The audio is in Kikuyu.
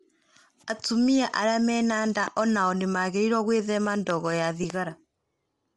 Atumia arĩa marĩ na nda o nao nĩ magĩrĩirũo gwĩthema ndogo ya thigara.